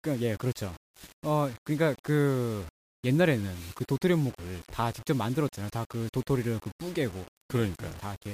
그니까 예, 그렇죠. 어, 그니까그 옛날에는 그 도토리묵을 다 직접 만들었잖아요. 다 그 도토리를 그 뿌개고. 그러니까요. 다 이렇게